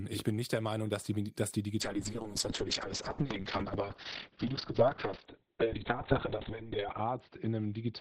Ich bin nicht der Meinung, dass die, dass die Digitalisierung uns natürlich alles abnehmen kann, aber wie du es gesagt hast, äh, die Tatsache, dass wenn der Arzt in einem